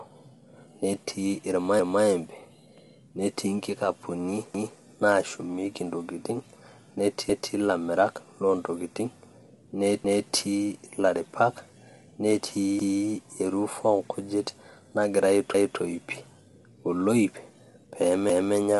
netii irmaembe netii inkikapuni naashumieki intokitin netii ilamirak loontokitin netii ilaripak netii e roof oonkujit nagiray aitoip oloip peemenya